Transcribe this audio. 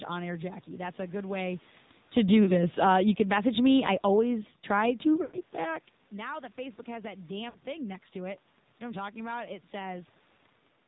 on air Jackie. That's a good way to do this. Uh, you can message me. I always try to write back. Now that Facebook has that damn thing next to it, you know what I'm talking about? It says